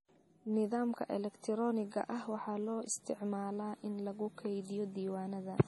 Nidaamka elektiroonigga ah waxaa loo isticmaalaa in lagu keydiyo diiwaannada.